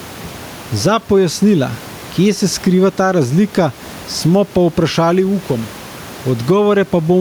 Za pojasnila, kje se skriva ta razlika, smo povprašali Ukom, odgovore pa